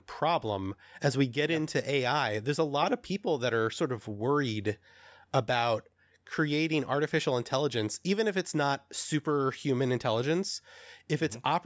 problem as we get yeah. into AI. There's a lot of people that are sort of worried about creating artificial intelligence, even if it's not superhuman intelligence, if it's mm-hmm.